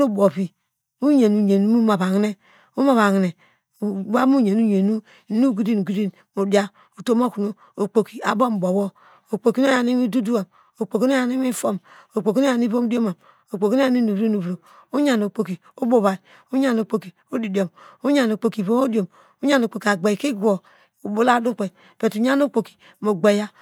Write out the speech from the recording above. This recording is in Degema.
inum oyan okpoki obow ovai oyan ikpoki udidiom oyan okpoki obovi,